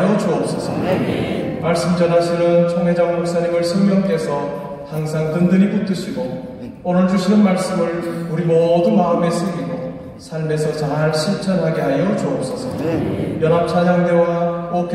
주옵소서. 말씀 전하시는 총회장 목사님을 성령께서 항상 든든히 붙드시고 오늘 주시는 말씀을 우리 모두 마음에 새기고 삶에서 잘 실천하게 하여 주옵소서. 연합 찬양대와